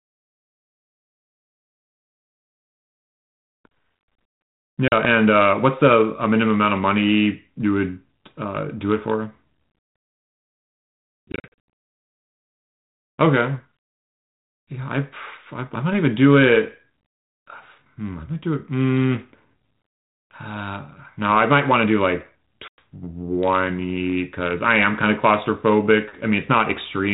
Yeah, and uh what's the a minimum amount of money you would uh do it for? Yeah. Okay. Yeah, I, pr- I I might even do it. Hmm, I might do it. Mm, uh, no, I might want to do like 20 because I am kind of claustrophobic. I mean, it's not extreme,